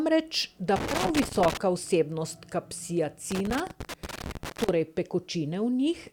Namreč, da prav visoka vsebnost kapsaicina, torej pekočine v njih,